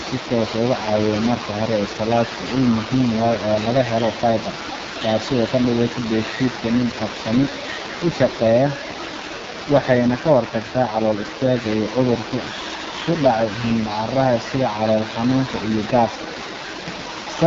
si toos ugucaawiya marka hore salaadka uu muhiim uyahy fiber taasi oo kadigeysa geed shidka mid habsami ushaqeya . Waxeyna kahorta calool istaaga iyo cudhurku kudacaya xubincaraaya sidha calool xanuunka iyo gaaska.